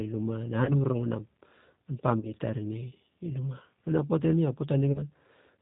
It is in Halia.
luma na hanou reroen a man pamili taren i luma. Nonei a poata eni a poata niga